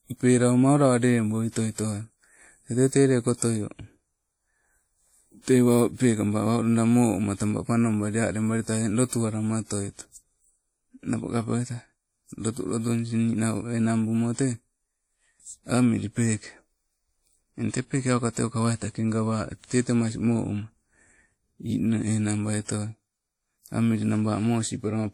pelawoma olowa leboi otoi towai tete telenko otoio. Tei wau, pekaba wau loida moo uma, taba panobali alembalitoai, eng lotu alama otoito. Napo kapeta, lotulotu nis ninau enang bumo tee, amili pek, eng tee peekauka aukatenka waitake gawa, tee temas mo umo, niinna enang bali towai, amilinaba mosipalama